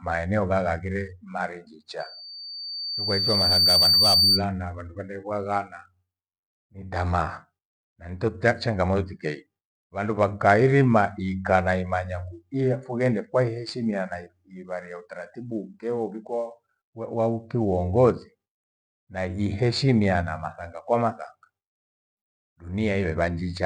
maeneo ghagha ghire mari njicha. Ikwaicho mathanga vandu vaabula na vandu vandeigwa ghana ni tamaa, na ndito tachangamoto tikeyi. Vandu vakahirima ikaa na imanya kukiafughende kwahiheshimiana ivarie utaratibu ukeho uvikwo wo waukiuoghothi na iheshimiana mathanga kwa mathanga dunia ire vanjicha